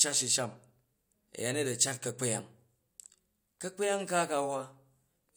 cat shusham a̱yanet a̱cat ka̱kpyang, ka̱kpyang nka ka hwa